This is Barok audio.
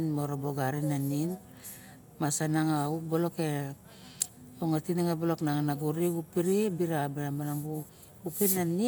u pet baling masa na na re mang